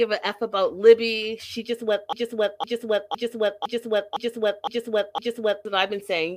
give a F about Libby. She just went that I've been saying.